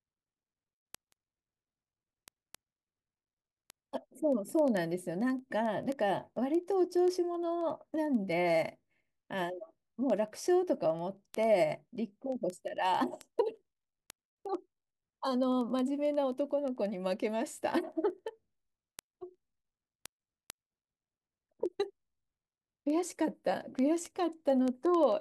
そう、そうなんですよ。なんか、なんから割とお調子者なんで、あの、もう楽勝とか思って立候補したら、あの、真面目な男の子に負けました。悔しかった。悔しかったのと、